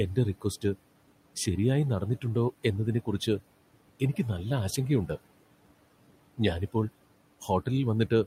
എന്റെ റിക്വസ്റ്റ് ശരിയായി നടന്നിട്ടുണ്ടോ എന്നതിനെക്കുറിച്ച് എനിക്ക് നല്ല ആശങ്കയുണ്ട് . ഞാനിപ്പോൾ ഹോട്ടലിൽ വന്നിട്ട്